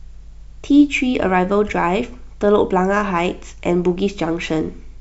T three Arrival Drive Telok Blangah Heights and Bugis Junction